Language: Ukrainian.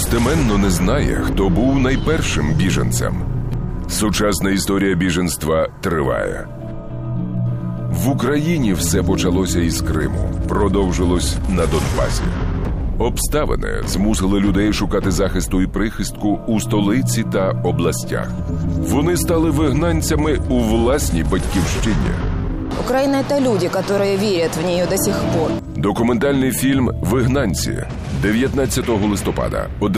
достеменно не знає, хто був найпершим біженцем. Сучасна історія біженства триває. В Україні все почалося із Криму, продовжилось на Донбасі. Обставини змусили людей шукати захисту і прихистку у столиці та областях. Вони стали вигнанцями у власній батьківщині. Украина – это люди, которые верят в нее до сих пор. Документальний фільм Вигнанці 19 листопада о